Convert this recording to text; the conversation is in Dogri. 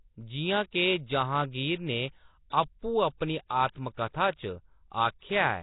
जिʼयां के जहाँगीर ने आपूं अपनी आत्मकथा च आखेआ ऐ,